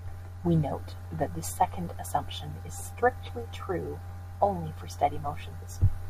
We note that this second assumption is strictly true only for steady motions.